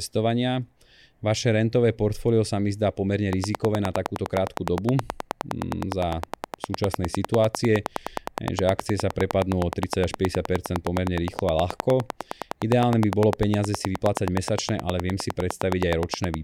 cestovania. Vaše rentové portfólio sa mi zdá pomerne rizikové na takúto krátku dobu mm, za súčasnej situácie že akcie sa prepadnú o 30 až 50 pomerne rýchlo a ľahko. Ideálne by bolo peniaze si vyplácať mesačné, ale viem si predstaviť aj ročné